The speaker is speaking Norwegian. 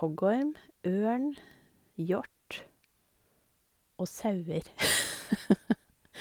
hoggorm, ørn, hjort og sauer